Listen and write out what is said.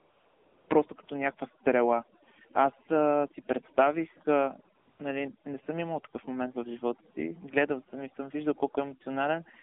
просто като някаква стрела. Аз а, си представих, а, нали, не съм имал такъв момент в живота си, гледал съм и съм виждал колко е емоционален,